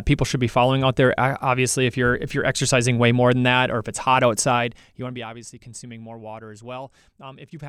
people should be following out there. Obviously, if you're if you're exercising way more than that, or if it's hot outside, you want to be obviously consuming more water as well. Um, if you've had